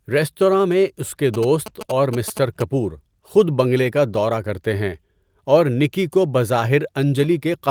restaurant میں اس کے دوست اور مسٹر کپور خود بنگلے کا دورہ کرتے ہیں اور نکی کو بظاہر انجلی کے